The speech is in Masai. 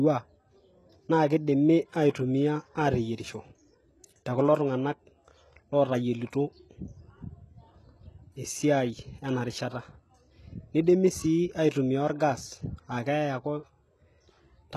naa kidimi aitumia ateyierisho tekulo tunganak lotayielito esiai ena rishata . nidimi sii aitumia orgas aakeyay ake